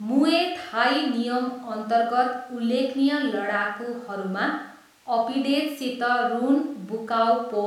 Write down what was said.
मुए थाई नियमअन्तर्गत उल्लेखनीय लडाकुहरूमा अपिडेज सित ह्रुन, बुकाऊ पोर